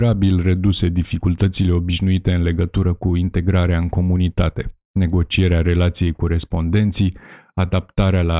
reduse dificultățile obișnuite în legătură cu integrarea în comunitate, negocierea relației cu respondenții, adaptarea la